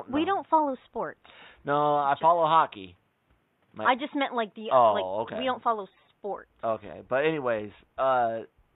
know we don't follow sports no i just, follow hockey My, i just meant like the oh, like, okay. we don't follow sports okay but anyways uh